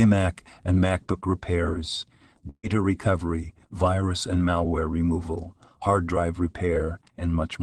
iMac and MacBook repairs, data recovery, virus and malware removal, hard drive repair, and much